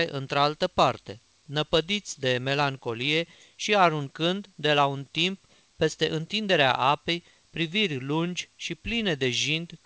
într-altă parte, năpădiți de melancolie și aruncând, de la un timp, peste întinderea apei, priviri lungi și pline de jind